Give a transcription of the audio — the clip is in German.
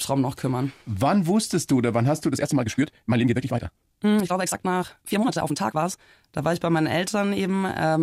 Albtraum noch kümmern. Wann wusstest du oder wann hast du das erste Mal gespürt, mein Leben geht wirklich weiter? Hm, ich glaube, exakt nach vier Monaten auf dem Tag war es. Da war ich bei meinen Eltern eben ähm,